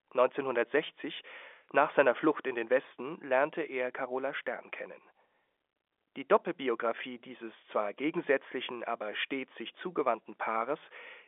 1960, nach seiner Flucht in den Westen, lernte er Carola Stern kennen. Die Doppelbiografie dieses zwar gegensätzlichen, aber stets sich zugewandten Paares